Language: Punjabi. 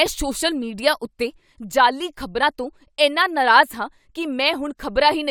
ਸੋਸ਼ਲ ਮੀਡੀਆ ਉੱਤੇ ਜਾਅਲੀ ਖ਼ਬਰਾਂ ਤੋਂ ਇੰਨਾ ਨਾਰਾਜ਼ ਹਾਂ ਕੀ ਮੈਂ ਹੁਣ ਖ਼ਬਰਾਂ ਹੀ